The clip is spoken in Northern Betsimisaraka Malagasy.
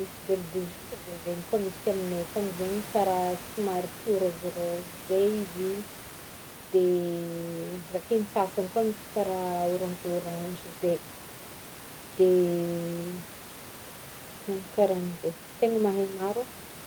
misy belle du jour zay zegny koa misy amignay ankany karaha tiô rozirozy zay izy de de avy akeo ny sasagny koa misy karaha orange orange de magnagno karaha zegny.